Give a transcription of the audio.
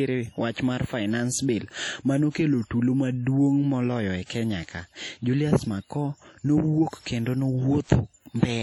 ntiere wach mar finance bill manokelo tulo maduong' moloyo e kenya ka .Julius mako nowuok kendo nowuotho mbele